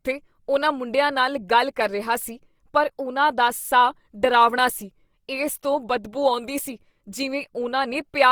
ਉੱਥੇ ਉਨ੍ਹਾਂ ਮੁੰਡਿਆਂ ਨਾਲ ਗੱਲ ਕਰ ਰਿਹਾ ਸੀ ਪਰ ਉਨ੍ਹਾਂ ਦਾ ਸਾਹ ਡਰਾਵਣਾ ਸੀ। ਇਸ ਤੋਂ ਬਦਬੂ ਆਉਂਦੀ ਸੀ ਜਿਵੇਂ ਉਨ੍ਹਾਂ ਨੇ ਪਿਆਜ਼